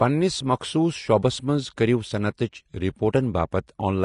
پنِنِس مخصوٗص شعبَس منٛز کٔرِو صنعتٕچ رپورٹَن باپتھ آن